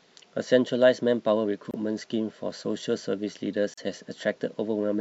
a centralised manpower recruitment scheme for social service leaders has attracted overwhelming